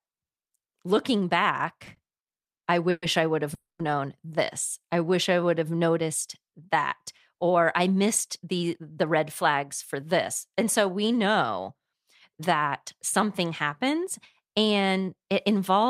looking back, I wish I would have known this. I wish I would have noticed that. Or I missed the the red flags for this. And so we know that something happens and it involves